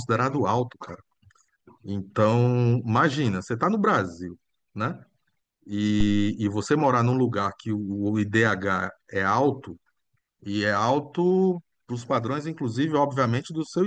considerado alto, cara. Então, imagina, você está no Brasil, né? E, e você morar num lugar que o, o IDH é alto, e é alto para os padrões, inclusive, obviamente, do seu